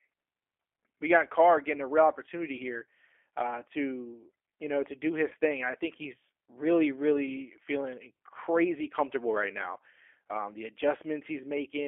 we got Carr getting a real opportunity here uh, to you know to do his thing. And I think he's really, really feeling crazy comfortable right now. Um, the adjustments he's making